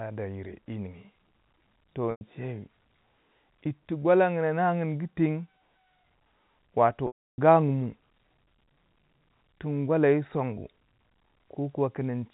ada yire toh in chewai irti gwalana, na ninguten wato gangumu tun gwala yi songu ko kuwa kin in